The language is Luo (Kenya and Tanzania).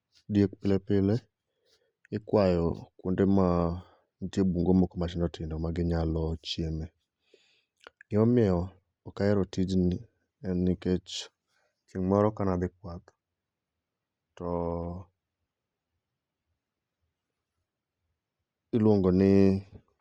Diek pile pile ikwayo kuonde ma nitie bunge moko matindo tindo. kendo ma ginyalo chieme. Gima omiyo ok ahero tijni en nikech, chieng' moro kane adhi kwath to iluongo ni